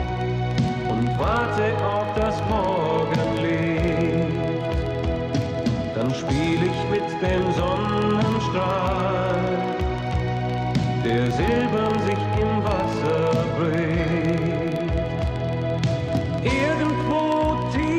und warte auf das Morgenlicht. Dann spiel ich mit dem Sonnenstrahl, der Silber.